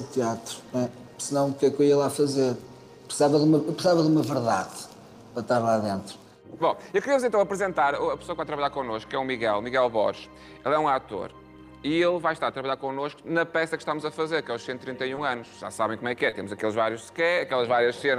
de teatro. Não é? Senão, o que é que eu ia lá fazer? Precisava de uma, precisava de uma verdade para estar lá dentro. Bom, eu queria-vos então apresentar a pessoa que vai trabalhar connosco, que é o Miguel, Miguel Borges. Ele é um ator, e ele vai estar a trabalhar connosco na peça que estamos a fazer, que é os 131 anos. Já sabem como é que é, temos aqueles vários sequer, aquelas várias cenas